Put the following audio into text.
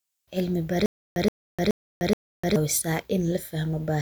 Cilmi-baarista caawisaa in la fahmo